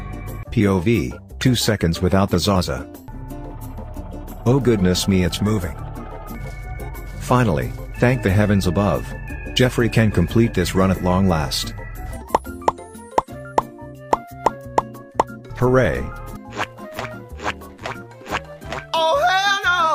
POV, 2 seconds without the Zaza. Oh goodness me it's moving. Finally, thank the heavens above. Jeffrey can complete this run at long last. Hooray! Oh,